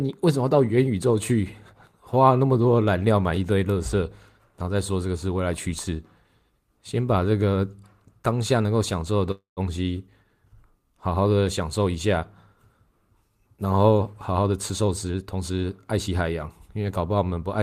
你为什么要到元宇宙去花那么多燃料买一堆垃圾？然后再说这个是未来趋势？先把这个当下能够享受的东西好好的享受一下。然后好好的吃寿司，同时爱惜海洋，因为搞不好我们不爱